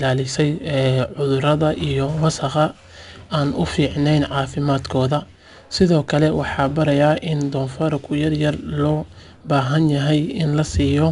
ilaalinaysa cudurro iyo wasakh aan u fiicnayn caafimaadkooda sidoo kale waxaan barayaa in doofaarka yar yar loo baahan yahay in la siiyo